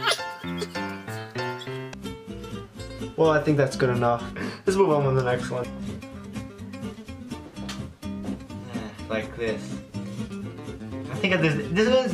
Well, I think that's good enough. Let's move on to the next one. Like this. I think this, this one's